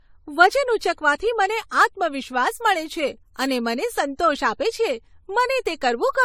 વજન ઊંચકવાથી મને આત્મવિશ્વાસ મળે છે અને મને સંતોષ આપે છે. મને તે કરવું